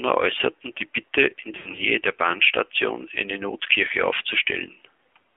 äußerten die Bitte in der Nähe der Bahnstation eine Notkirche aufzustellen.